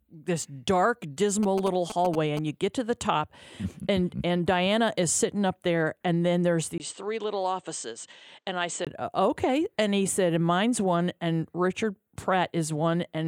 this dark, dismal little hallway, and you get to the top, and and Diana is sitting up there, and then there's these three little offices, and I said, okay, and he said, and mine's one, and Richard Pratt is one, and